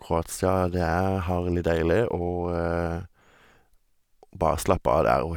Kroatia, det er hærle deilig, å å bare slappe av der og